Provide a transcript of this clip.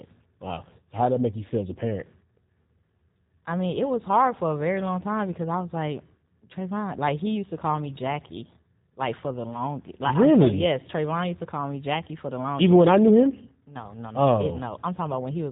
Wow. So how did that make you feel as a parent? I mean, it was hard for a very long time because I was like, Trayvon, like he used to call me Jackie, like for the longest. Like really? I'm telling, yes, Trayvon used to call me Jackie for the longest. Even when I knew him. No, no, no, oh. it, no. I'm talking about when he was